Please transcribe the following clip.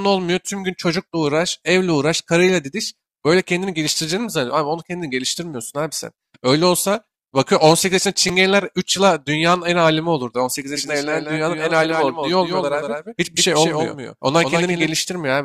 olmuyor. Tüm gün çocukla uğraş, evle uğraş, karıyla didiş. Böyle kendini geliştireceğini mi zannediyorsun? Abi onu kendini geliştirmiyorsun abi sen. Öyle olsa bakıyor 18 yaşında çingeneler 3 yıla dünyanın en alimi olurdu. 18 yaşında evlenen dünyanın en alimi olurdu. Niye olmuyorlar abi? Hiçbir şey olmuyor. Onlar kendilerini geliştirmiyor abi